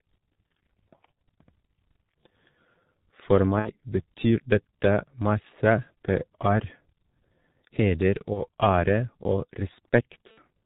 - For meg betyr dette masse PR, heder ære og respekt.